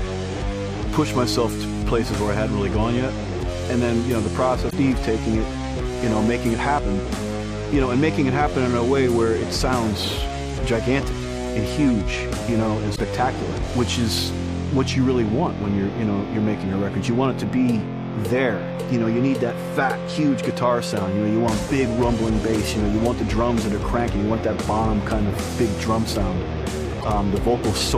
of push myself to places where I hadn't really gone yet. And then, you know, the process Steve taking it, you know, making it happen, you know, and making it happen in a way where it sounds gigantic and huge, you know, and spectacular, which is what you really want when you're you know you're making your records. You want it to be there. You know, you need that fat, huge guitar sound. You know, you want big rumbling bass. You know, you want the drums that are cranking. You want that bomb kind of big drum sound. Um, the vocals